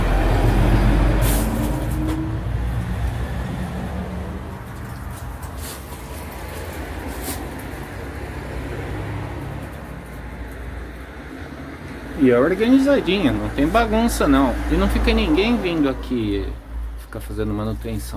E é organizadinha, não tem bagunça não. E não fica ninguém vindo aqui ficar fazendo manutenção.